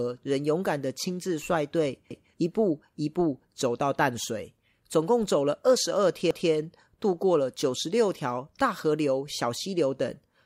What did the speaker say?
和仍勇敢的亲自率队，一步一步走到淡水，总共走了二十二天，渡过了九十六条大河流、小溪流等，